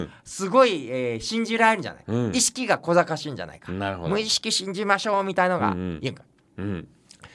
すごい、うん、えー、信じられるんじゃない、うん、意識が小賢しいんじゃないかなるほど無意識信じましょうみたいのがユング、うん、うん、